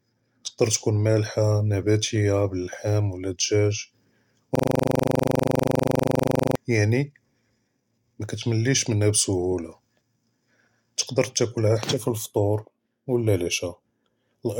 תقدر תכון מאלחה נבטיה בלהם ולא דג’אג’ יעני מקתמלש מינא בקלווה, תقدر תכל לה חתה פי אלפתור ולא אלעשא.